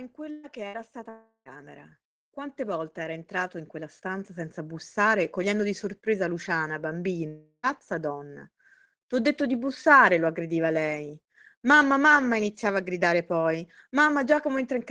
in quella che era stata camera. Quante volte era entrato in quella stanza senza bussare, cogliendo di sorpresa Luciana, bambina, ragazza, donna. T'ho detto di bussare, lo aggrediva lei. Mamma, mamma, iniziava a gridare poi. Mamma, Giacomo entra in